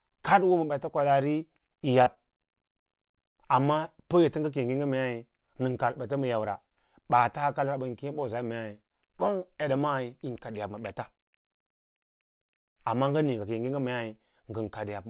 kadoo ma bets kwafaari yi yab amma pa pats ng akee ngiis me an kad bet ma yab ra aats kals ban kee bosa mei bong eda mao yin kad yab ma bets amma nii ng akee ngiige mei ngan kad yab